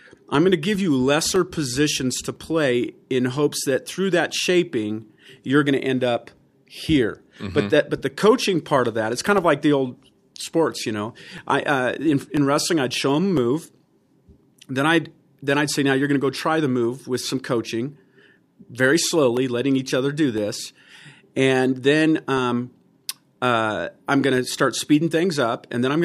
I'm going to give you lesser positions to play in hopes that through that shaping, you're going to end up here. Mm-hmm. But that but the coaching part of that, it's kind of like the old sports, you know. I uh, in, in wrestling, I'd show them move, then I'd then I'd say, now you're going to go try the move with some coaching very slowly, letting each other do this. And then um, uh, I'm going to start speeding things up, and then I'm going